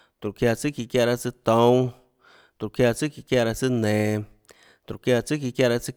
tróhå çiáã tsùâ çíã çiáã raâ tsùâ toúnâ. tróhå çiáã tsùâ çíã çiáã raâ tsùâ nenå. tróhå çiáã tsùâ çíã çiáã raâ tsùâ